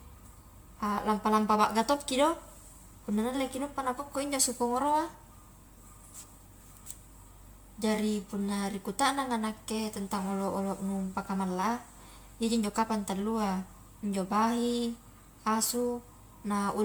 a lampa-lampa bagga to ki do punna nalleki nauppa ni kokko injo asu pongoroa, jari punna ri kutananga nakke tentang olo-olo nu pakamalla a iyaji njo kapang tallua injo bahi, asu, nah